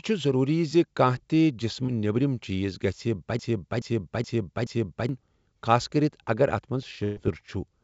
چھُ ضروٗری زِ کانٛہہ تہِ جِسمہٕ نیبرِم چیز گژھِ بدِ ، خاصكرِتھ اگر اتھ منز شستٕر چھٗ